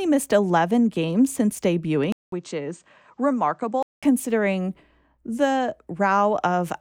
missed 11 games since debuting, which is remarkable considering the row of,